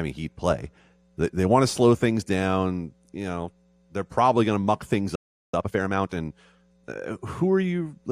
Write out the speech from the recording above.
Heat play. They, they want to slow things down, you know, they're probably going to muck things up a fair amount and uh, who are you